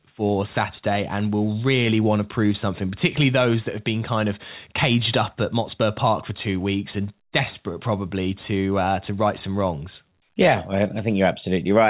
for Saturday and will really want to prove something, particularly those that have been kind of caged up at Motspur Park for two weeks and desperate probably to uh, to right some wrongs. Yeah, I think you're absolutely right.